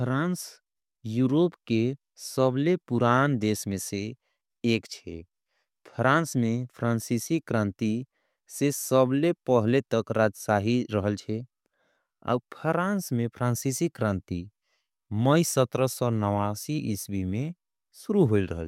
France Europe के एक सबसे पुरान देश में से एक छे। फ्रांस में फ्रांसीसी क्रांति सबले पहले ले राजशाही रहल छे। और फ्रांस में फ्रांसीसी क्रांति मई सत्रह सौ नवासी। ईस्वी में शुरू होयल रहल